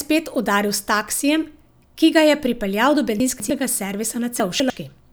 spet udaril s taksijem, ki ga je pripeljal do bencinskega servisa na Celovški.